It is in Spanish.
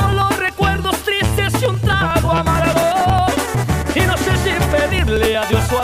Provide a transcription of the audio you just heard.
solo recuerdos tristes y un trago amarillo pedirle al